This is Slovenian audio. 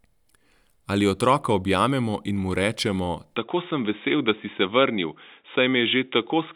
Ali otroka objamemo in mu rečemo: "Tako sem vesel, da si se vrnil, saj me je že tako